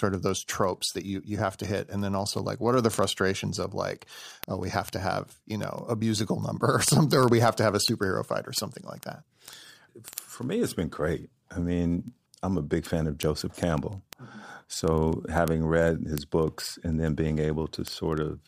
sort of those tropes that you, you have to hit. And then also like, what are the frustrations of like, oh, we have to have, you know, a musical number or something, or we have to have a superhero fight or something like that? For me, it's been great. I mean, I'm a big fan of Joseph Campbell. Mm-hmm. So, having read his books and then being able to sort of